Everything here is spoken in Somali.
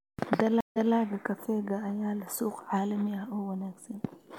Dalagga kafeega ayaa leh suuq caalami ah oo wanaagsan.